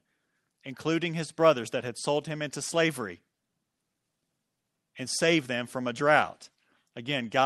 including his brothers that had sold him into slavery, and save them from a drought. Again,